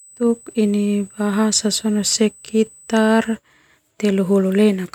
Bahasa sekitar telu hulu lenak